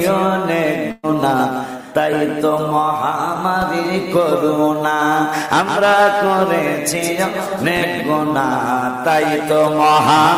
অনেক গোনা তাই তো মহামারী করোনা আমরা করেছি অনেক গোনা তাই তো